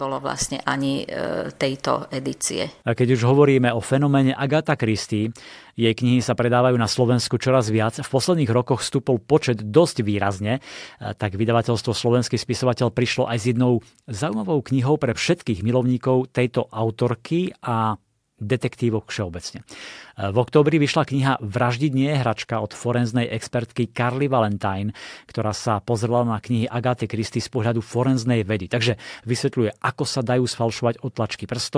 vlastne ani e, tejto edície. A keď už hovoríme o fenoméne Agatha Christie, jej knihy sa predávajú na Slovensku čoraz viac. V posledných rokoch stúpol počet dosť výrazne, e, tak vydavateľstvo Slovenský spisovateľ prišlo aj s jednou zaujímavou knihou pre všetkých milovníkov tejto autorky a detektívoch všeobecne. E, v októbri vyšla kniha Vraždiť nie je hračka od forenznej expertky Carly Valentine, ktorá sa pozrela na knihy Agáty Kristy z pohľadu forenznej vedy. Takže vysvetľuje, ako sa dajú sfalšovať otlačky prstov,